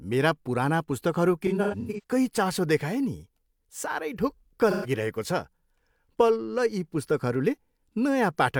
मेरा पुराना पुस्तकहरू किन्न निक्कै चासो दिखाए नि। साह्रै ढुक्क लागिरहेको छ। बल्ल यी पुस्तकरूले नयाँ पाठक